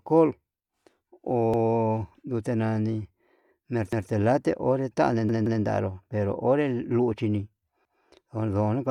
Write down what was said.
alcohol ho ndute nani nercelate onre tane ndaró pero onré nduchi nii komndu nikua